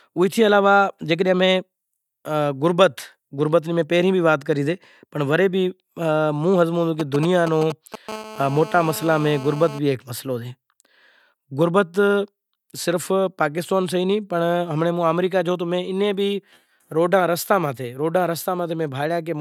اوچی علاوہ جے غربت نی میں پہریں بھی وات کری سے وڑے موں ہمزوں کہ دنیا نے موٹاں مسئلاں ماں غربت بھی ہیک مسئلو سے۔ غربت صرف پاکستان نو نتھی میں آمریکا میں روڈاں رستاں متھے بھانڑیا کہ